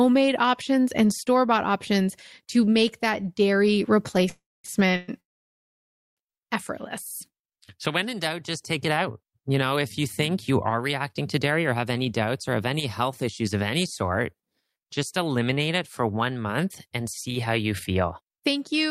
homemade options and store bought options to make that dairy replacement effortless. So when in doubt, just take it out. You know, if you think you are reacting to dairy or have any doubts or have any health issues of any sort, just eliminate it for one month and see how you feel. Thank you